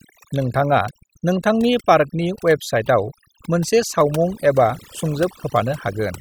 नोंथाङा नोंथांनि पार्कनि अयेबबसाइटआव मोनसे सावमुं एबा सुंजोब होफानो हागोन।